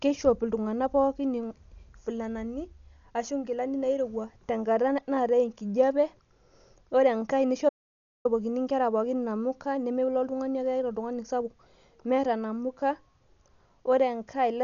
keishop iltungank pookin ifulanani, aashu inkilani naairowua tenkata naatae enkjiape, ore enkae nishopokini nkera pookin inamuka. nemelo oltungani meeta ata oltungani sapuk meeta namuka, ore enkae